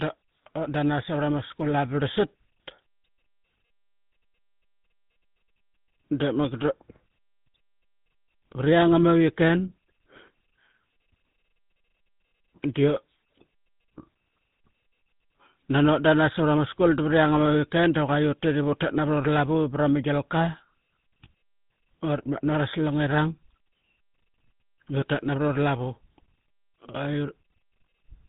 dutdan savarama school a ba varlsat da vriang ama weekend de qua utit ivutat navat ura lavu varama gialka. Uratmatna ura salangirang dutat navat ura lavu, i